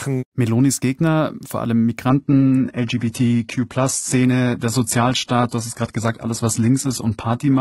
Sachen. Melonis Gegner, vor allem Migranten, LGBTQ-Plus-Szene, der Sozialstaat, du hast es gerade gesagt, alles, was links ist und Party